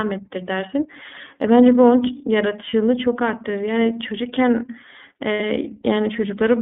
devam ettir dersin. E bence bu onun ç- yaratıcılığını çok arttırır. Yani çocukken e, yani çocuklara